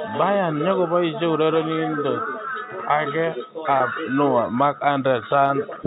Bayern nyokoboisie urerenindet ake ab Neuer, Marc-Andre ter